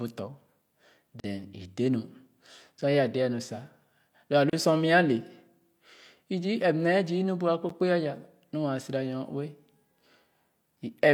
bu tɔ̃ then i dé nu sor yaa dé nu sa lo a lu sor mya le i zii ɛp nee nu bu akpo kpéé aya nu a sira nyɔɔ-ue é